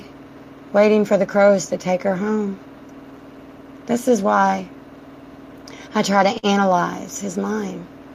waiting for the crows to take her home. This is why I try to analyze his mind.